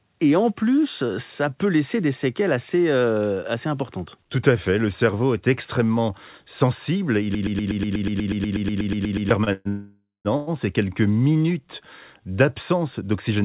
et en plus, ça peut laisser des séquelles assez, euh, assez importantes. Tout à fait. Le cerveau est extrêmement sensible. Il permanence. Et quelques minutes d'absence d'oxygénation,